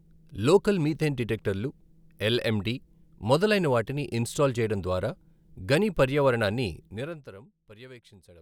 Local methane డిటెక్టర్లు, LMD, మొదలైన వాటిని ఇన్స్టాల్ చేయడం ద్వారా గని పర్యావరణాన్ని నిరంతరం పర్యవేక్షించడం.